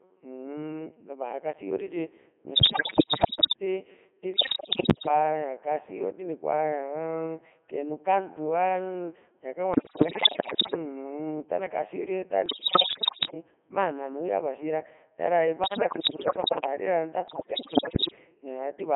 uun va´a kasiyo ri tyi ñaa ti tikaa ra tini kuaa ña kasiyo tini kuaa ñaa kee nùù kantu a ñaka hua ni kuari ña´tyu uu-n ta na kasiyo ri ta ni kisiaa vasi ma´na nùù yo tavasi ra sa´ra iva na kunuyo savantari ra ntatuu te´e so nùe tyi ñaa ti va´a